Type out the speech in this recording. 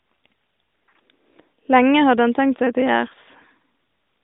Lenge hadde han tenkt seg til jærs.